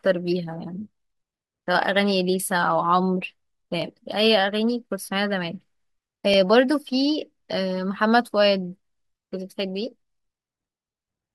بيها يعني سواء أغاني إليسا أو عمرو فاهم؟ أي أغاني كنت بسمعها زمان آه، برضو في آه، محمد فؤاد كنت بتحبيه